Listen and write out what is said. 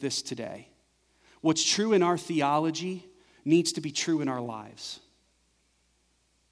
this today. What's true in our theology needs to be true in our lives.